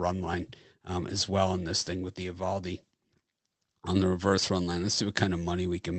run line um, as well on this thing with the Eovaldi on the reverse run line. Let's see what kind of money we can